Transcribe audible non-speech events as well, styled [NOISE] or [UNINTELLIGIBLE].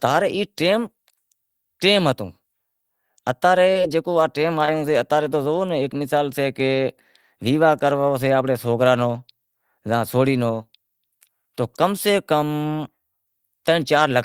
تاں رے ای ٹیم، ٹیم ہتو، [UNINTELLIGIBLE] اتا رے جیکو ٹیم آیو سے، اتا رے زو جکو ویواہ کرنڑو سے آنپنڑے سوکراں رو یا سوری روں، تو کم سے کم ترن چار لکھ